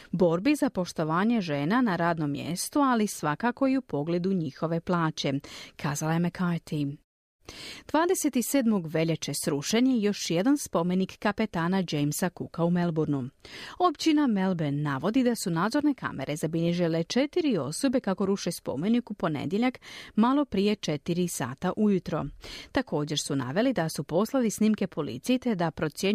Borbi za poštovanje žena na radnom mjestu, ali svakako i u pogledu njihove plaće, kazala je McCarthy. 27. veljače srušen je još jedan spomenik kapetana Jamesa Cooka u Melbourneu. Općina Melbourne navodi da su nadzorne kamere zabilježile četiri osobe kako ruše spomenik u ponedjeljak malo prije četiri sata ujutro. Također su naveli da su poslali snimke policiji te da procjenjuju